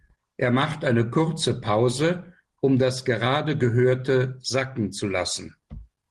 Er macht eine kurze Pause, um das gerade Gehörte sacken zu lassen.